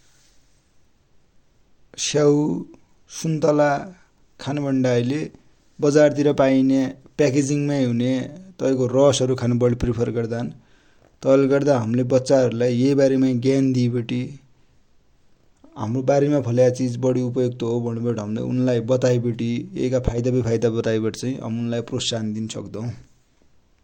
स्याउ, सुन्तला, खानु भन्दाले बजार तिर पाइने प्याकेजिङ तै को रस खानु बडी प्रिफर गर्दानु। तै ले गर्दा हमिले बच्चा हरु लाइ यै बारेमा ज्ञान दीबटी हमरो बारि मा फलेको चिज बडी उपयुक्त हो, भन्बटी हमिले उनलाइ बताइबटी यैका फाइदा बेफाइदा बताइबटि हम उन्लाइ प्रोत्साहन गर्सक्दौ ।